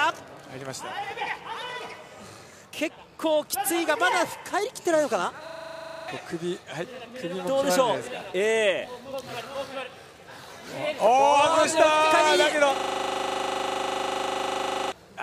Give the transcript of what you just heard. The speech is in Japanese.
だ入りました結構きついがまだ深りきってないのかな構首、はい、首もどうでしょうええー、おお外しただけど